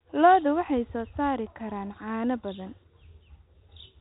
Lo'du waxay soo saari karaan caano badan.